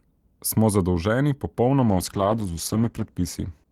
Smo zadolženi popolnoma v skladu z vsemi predpisi.